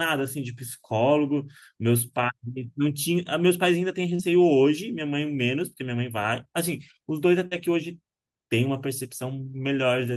nada assim de psicólogo. Meus pais não tinham. ah, Meus pais ainda têm receio hoje, minha mãe menos, porque minha mãe vai. Assim, os dois até que hoje têm uma percepção melhor,